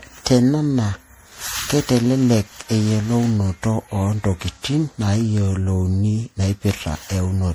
tena naa keitelelek eyiolounoto oo ntokitin naayiolouni naipirta eunore.